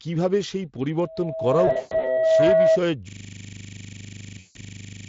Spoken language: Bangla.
কী ভাবে সেই পরিবর্তন করা উচিত, সে বিষয়ে,